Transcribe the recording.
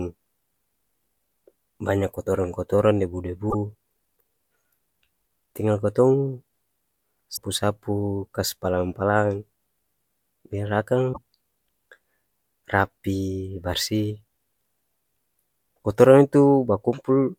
banyak kotoran-kotoran debu-debu tingggal kotong sapu-sapu kas palan-palang biar akang rapi barsi kotoran itu bakumpul